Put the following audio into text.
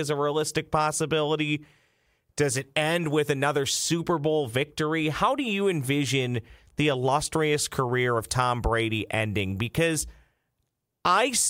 is a realistic possibility? Does it end with another Super Bowl victory? How do you envision the illustrious career of Tom Brady ending because I